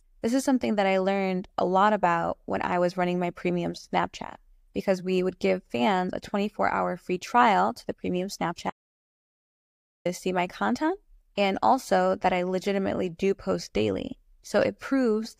This is something that I learned a lot about when I was running my premium Snapchat because we would give fans a 24 hour free trial to the premium Snapchat, to see my content and also that I legitimately do post daily. So it proves